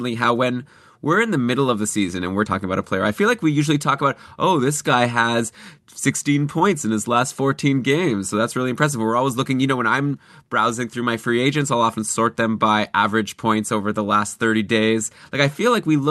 how when we're in the middle of the season and we're talking about a player. I feel like we usually talk about, oh, this guy has 16 points in his last 14 games. So that's really impressive. We're always looking, you know, when I'm browsing through my free agents, I'll often sort them by average points over the last 30 days. Like, I feel like we look